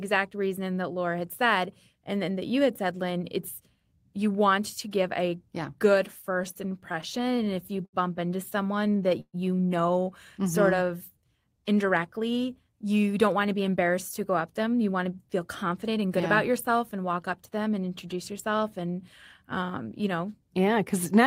exact reason that Laura had said and then that you had said, Lynn. It's you want to give a yeah. good first impression and if you bump into someone that you know mm-hmm. sort of indirectly you don't want to be embarrassed to go up them you want to feel confident and good yeah. about yourself and walk up to them and introduce yourself and um, you know yeah because not